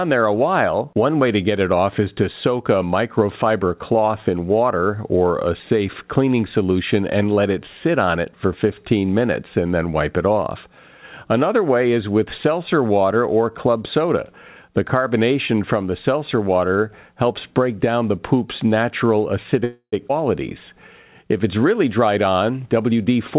there a while, one way to get it off is to soak a microfiber cloth in water or a safe cleaning solution and let it sit on it for 15 minutes and then wipe it off. Another way is with seltzer water or club soda. The carbonation from the seltzer water helps break down the poop's natural acidic qualities. If it's really dried on, WD